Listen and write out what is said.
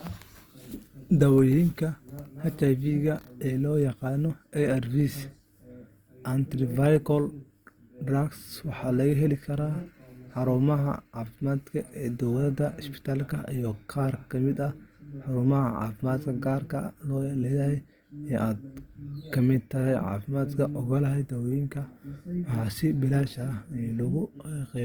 Dawooyinka HIV-ga ee loo yaqaan ARVs Antiretroviral drugs waxaa laga heli karaa xarumaha caafimaadka ee dowladda, isbitaalada, iyo qaar ka mid ah xarumaha caafimaadka gaarka loo leeyahay ee ay Kementari Caafimaadka oggolaatay. Dawooyinkan waxaa si bilaash ah loogu